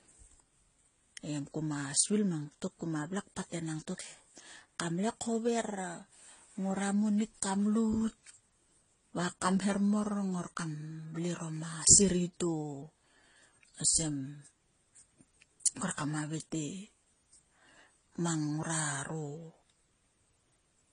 Em kuma svil enang tok he kam le hover ngora munik kam lout va kam her mor kam vle orom a serei to osem kre kam havait te mang ngrixaro